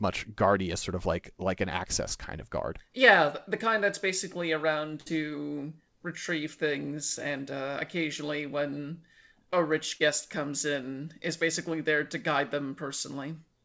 much guardy as sort of like like an access kind of guard. Yeah, the kind that's basically around to retrieve things and uh, occasionally when a rich guest comes in is basically there to guide them personally.